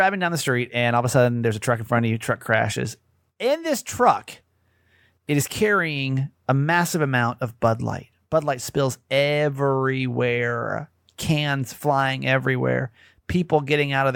driving down the street and all of a sudden there's a truck in front of you, truck crashes. In this truck, it is carrying a massive amount of Bud Light. Bud Light spills everywhere, cans flying everywhere, people getting out of